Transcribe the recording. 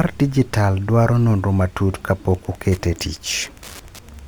dijital dwaro nonro matut kapok okete e tich